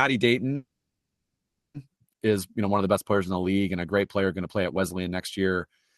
Maddie Dayton is you know one of the best players in the league and a great player, going to play at Wesleyan next year.